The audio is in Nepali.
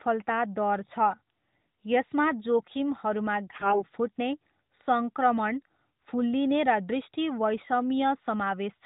सफलता दर छ। यसमा जोखिमहरूमा घाउ फुट्ने, सङ्क्रमण, फुल्लिने, र दृष्टिवैषम्य समावेश